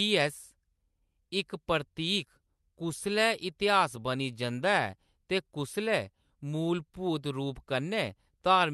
एस: इक प्रतीक कुसलै इतिहास बनी जंदा ऐ ते कुसलै मूलभूत रूप कन्नै धार्मिक